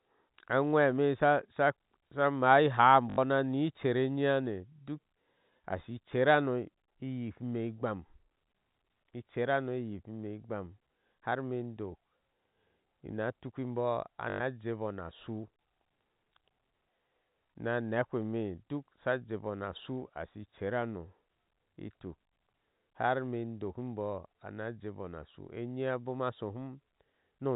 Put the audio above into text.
Aŋweme shasha ḿáá tháá e imboó na ni icer eye hane duk ashi cher hano iykime igbam, icer hano iyk kime igbam, har ime indok ina tuki nbɔɔ ana jɛɛbɔɔ na shúú na nekpe me duk asa jeebɔɔ na ashi du ashi iser hano iyoh ituk har ime indo inbɔɔ ana jeebɔɔ na ashuú neeh aboŋ asohum nio